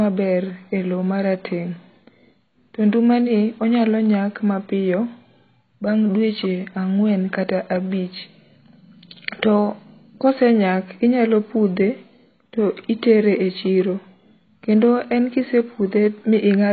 maber e lowo ma rateng'. To nduma ni onyalo nyak mapiyo, bang' dweche ang'wen kata abich. To ka osenyak, inyalo pudhe to itere e chiro kendo en kisepudhe mi ingádo